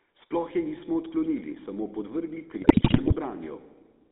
Sploh je nismo odklonili, samo podvrgli kritičnemu branju.